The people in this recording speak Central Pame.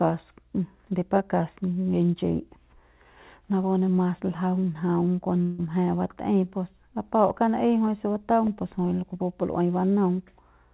de pakas nginchi napu ne mas ljaung njaung kon ngumje bat'ei pus lapajau kauk naei jui se bataung pus jui kupu pu lu'uei banaung